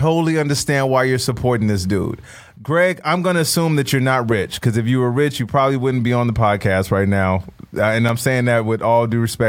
totally understand why you're supporting this dude. Greg, I'm going to assume that you're not rich because if you were rich, you probably wouldn't be on the podcast right now. Uh, and I'm saying that with all due respect